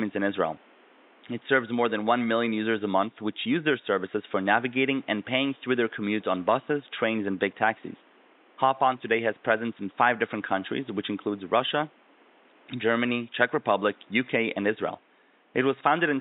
payments in Israel. It serves more than 1 million users a month, which use their services for navigating and paying through their commute on buses, trains, and big taxis. Hop-On today has presence in five different countries, which includes Russia, Germany, Czech Republic, UK, and Israel. It was founded in